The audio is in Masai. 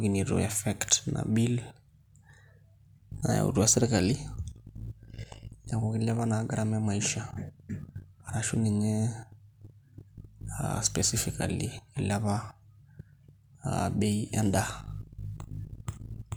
nitu iaffect ina bill nayautua sirkali, neeku kilepa naa garama e maisha arashu ninye aaa specifically aa ilepa bei endaa.